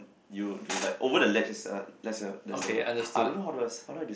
you do like over the ledge there's a there's a there's a I don't know how how do I describe